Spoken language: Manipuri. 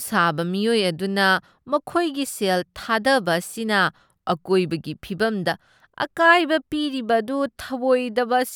ꯁꯥꯕ ꯃꯤꯑꯣꯏ ꯑꯗꯨꯅ ꯃꯈꯣꯏꯒꯤ ꯁꯦꯜ ꯊꯥꯗꯕ ꯑꯁꯤꯅ ꯑꯀꯣꯏꯕꯒꯤ ꯐꯤꯚꯝꯗ ꯑꯀꯥꯏꯕ ꯄꯤꯔꯤꯕ ꯑꯗꯨ ꯊꯧꯑꯣꯏꯗꯕ